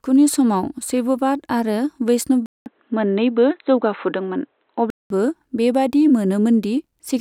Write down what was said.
समाव शैववाद आरो वैष्णववाद मोन'नैबो जौगाफुदोंमोन, अब्लाबो बेबादि मोनोमोनदि